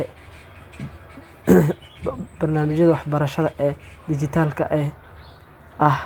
Barnaamijyada waxbarasho ee dhijitaalka ah